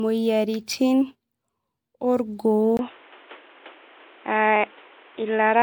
imoyiaritin orgoo uh ilaras